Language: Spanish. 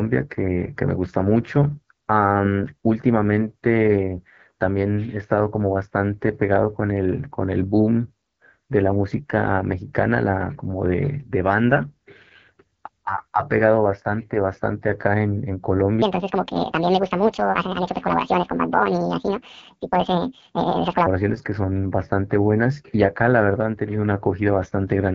Colombia, que, que me gusta mucho. Am, últimamente también he estado como bastante pegado con el, con el boom de la música mexicana, la, como de, de banda. Ha, ha pegado bastante, bastante acá en, en Colombia, entonces como que también me gusta mucho. Hacen- han hecho pues colaboraciones con Bad Bunny y así, ¿no? tipo de, ese, eh, de esas colaboraciones que son bastante buenas y acá la verdad han tenido una acogida bastante grande.